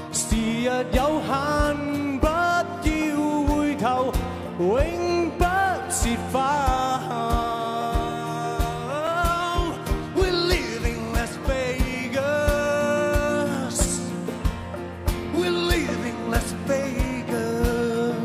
日有限，不要回头，永不折返。